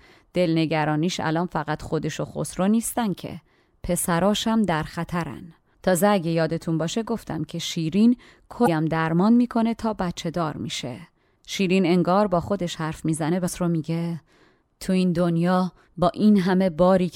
دلنگرانیش الان فقط خودش و خسرو نیستن که پسراش هم در خطرن تازه اگه یادتون باشه گفتم که شیرین کلی هم درمان میکنه تا بچه دار میشه شیرین انگار با خودش حرف میزنه به خسرو میگه تو این دنیا با این همه باری